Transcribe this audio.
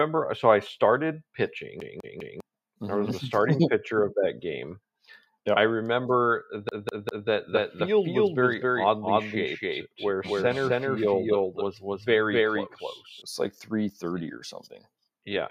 remember. So I started pitching. I was the mm-hmm. starting pitcher of that game, Yep. I remember that the field was very oddly shaped, where mm-hmm. center field was very close. It's like three thirty or something. Yeah,